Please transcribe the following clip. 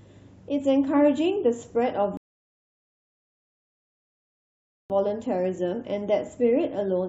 it's encouraging the spread of voluntarism and that spirit alone